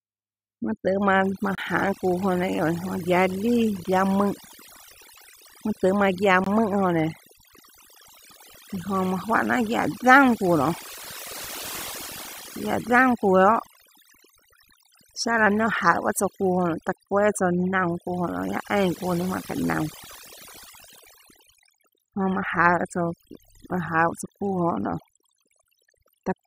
mønã tøhê manã manã jaønê çuuã jonã nénå jonã guiáâ lià guiáâ mùnhã mønâ tøhê anã guiaã mùnhã jonã nénå iã jonã manã juáhà jnanhà guiaè daunàçuuã nionê guiaè daunàçuuã guiohàsiáhã láhã niónhã jaùhå bahâ tsouã çuuã jonã nionê taã çuéâ tsouã líã naunãjonã nionê guiaâ eínã çuuã ninâ juáhã çáhå naunãjonã manã jaøhå tsouã manã jaøhå tsouãjonã guiohà nionê taã çuéâ